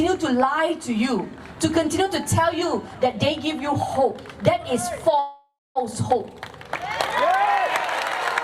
to lie to you, to continue to tell you that they give you hope. That is false hope.